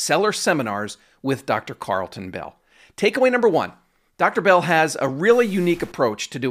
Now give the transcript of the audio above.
Seller Seminars with Dr. Carlton Bell. Takeaway number one Dr. Bell has a really unique approach to